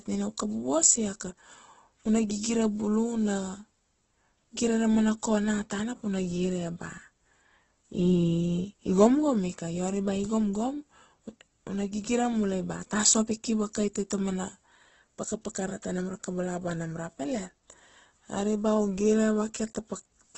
nina u kabu vuasia ika, u na gigira bulu na, gire ra mana kona tana pu na gire ba i gomgom ika, io ari ba i gomgom, u na gigira mulai ba ta sop i ki vakai tai ta mana paka pakana ta nam ra kabala ba nam ra pelet. Ari ba u gire vake ta